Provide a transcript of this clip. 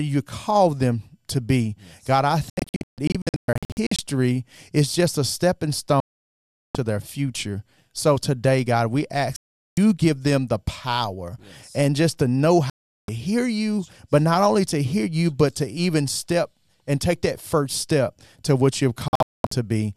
do you call them to be. God, I thank you that even their history is just a stepping stone into their future. So today, God, we ask you give them the power yes. and just the know how hear you, but not only to hear you, but to even step and take that first step to what you've called them to be.